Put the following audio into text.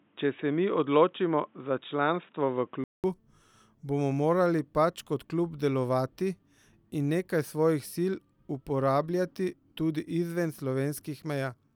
Če se mi odločimo za članstvo v klubu, bomo morali pač kot klub delovati in nekaj svojih sil uporabljati tudi izven slovenskih meja.